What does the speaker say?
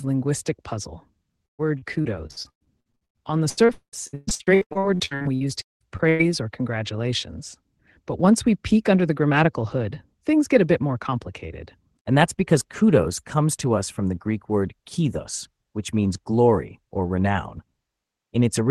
linguistic puzzle the word kudos. On the surface, it's a straightforward term we use to give praise or congratulations. But once we peek under the grammatical hood, things get a bit more complicated. And that's because kudos comes to us from the Greek word kydos, which means glory or renown. In its